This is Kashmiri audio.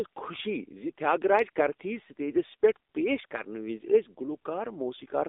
خوشی زِ تھیاگراج کرتھی سٹیجس پیٹھ پیش کرنہٕ وز ٲسۍ گلوکار موسیقارن